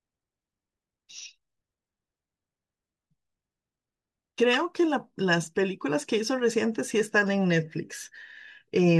creo que la- las películas que hizo recientes sí están en Netflix.